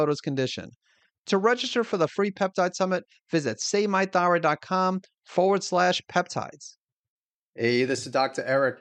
condition. To register for the free peptide summit, visit savemythyroid.com forward slash peptides. Hey, this is Dr. Eric.